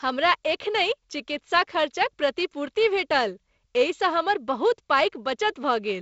हमरा एखनहि चिकित्सा खर्चक प्रतिपूर्ति भेटल , एहिसँ हमर बहुत पाइक बचत भऽ गेल।